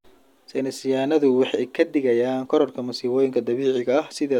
Saynis yahanadu waxay ka digayaan kororka masiibooyinka dabiiciga ah sida